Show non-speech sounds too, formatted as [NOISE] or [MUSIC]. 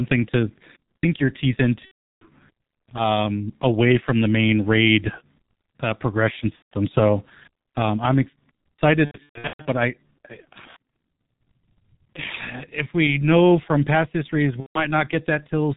something to sink your teeth into, um, away from the main raid uh, progression system. So, um, I'm ex- excited to see that, but I [SIGHS] if we know from past histories, we not get that till